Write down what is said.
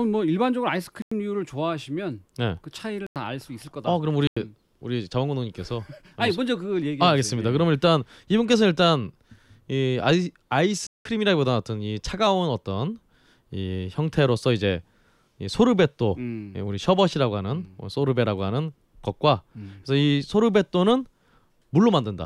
뭐 일반적으로 아이스크림류를 좋아하시면 네. 그 차이를 다 알 수 있을 거다. 아 그럼 우리 음. 우리 자원고노님께서 아니 먼저 그 얘기. 아 알겠습니다. 네. 예. 그럼 일단 이분께서 일단 이 아이, 아이스크림이라기보다 어떤 이 차가운 어떤 이 형태로서 이제 이 소르베또 음. 예, 우리 셔벗이라고 하는 음. 뭐 소르베라고 하는 것과 음. 그래서 이 소르베또는 물로 만든다.